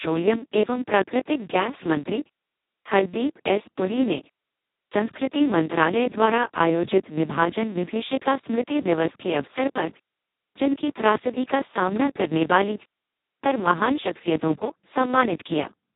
Petroleum एवं प्राकृतिक gas मंत्री हरदीप एस पुरी ने संस्कृति मंत्रालय द्वारा आयोजित विभाजन विभीषिका स्मृति दिवस के अवसर पर विभाजन की त्रासदी का सामना करने वाली पछत्तर महान शख़्सियतों को सम्मानित किया।